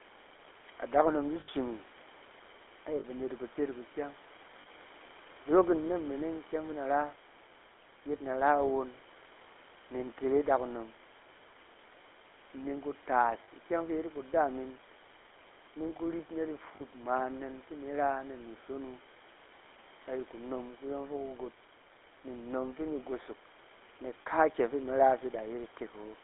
adakunom di shiming ayɛt banet kutset ni kukyang. Idorok in na mining ikyɛng fin in da ra yet, na ra awon, ni tere adakunom, ni in ku tas ikyɛng fɛ yet kudaam 'in, ni in ku rip na di fuut ngma anɛn fi in ra anu shon wu, ayɛt kunom fɛ ku got, ni nnom fi ku mi gosok, nɛk kakƴɛ fi imi ra fɛ da i yet itek awo.